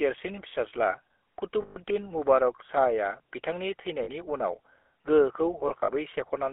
देरसिन फिसाज्ला कुतुबुद्दीन मुबारक शाहआ बिथांनि थैनायनि उनाव गोहोखौ हरखाबै सेख'नानै